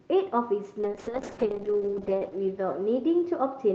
eight of its nurses can do that without needing to obtain